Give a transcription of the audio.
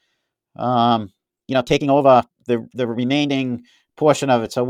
um, you know, taking over the the remaining portion of it. So